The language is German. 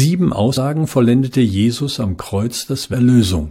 sieben Aussagen vollendete Jesus am Kreuz das Erlösung.